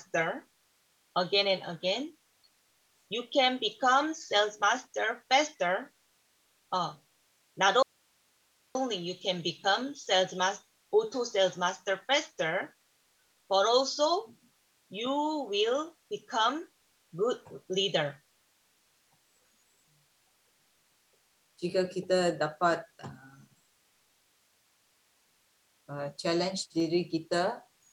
master again and again, you can become sales master faster. Uh, not only you can become sales master, auto sales master faster, but also you will become good leader. Jika kita dapat uh, Uh, challenge diri kita